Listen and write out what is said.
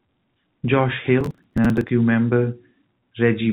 Josh Hayl and another crew member, Reggie